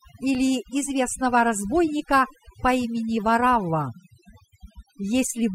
или известного разбойника по имени Варавва? Если